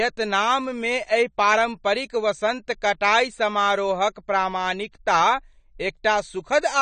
वियतनाममे एहि पारम्परिक वसन्त कटाइ समारोहक प्रामाणिकता एकटा सुखद